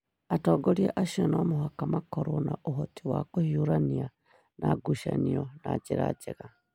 atongoria acio no mũhaka makorũo na ũhoti wa kũhiũrania na ngucanio na njĩra njega